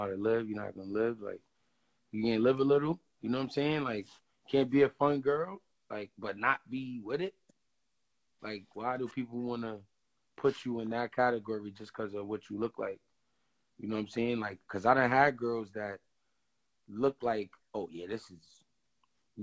how to live, you're not gonna live, like you can't live a little, you know what I'm saying? Like can't be a fun girl, like but not be with it. Like why do people wanna put you in that category just because of what you look like? You know what I'm saying? Like, cause I done had girls that Look like, oh yeah, this is